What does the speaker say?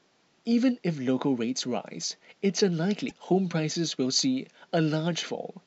even if local rates rise it's unlikely home prices will see a large fall